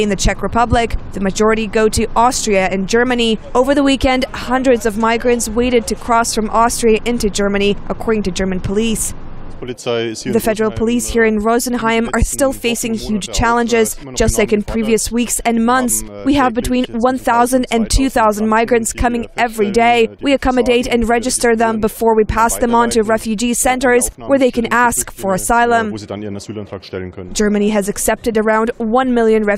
in the Czech Republic. The majority go to Austria and Germany. Over the weekend, hundreds of migrants waited to cross from Austria into Germany, according to German police. The federal police here in Rosenheim are still facing huge challenges. Just like in previous weeks and months, we have between 1,000 and 2,000 migrants coming every day. We accommodate and register them before we pass them on to refugee centers where they can ask for asylum. Germany has accepted around 1 million